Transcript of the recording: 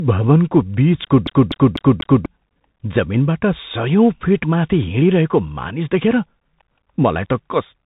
भवनको बिचको जमिनबाट सयौँ फिट माथि हिँडिरहेको मानिस देखेर मलाई त कस्तो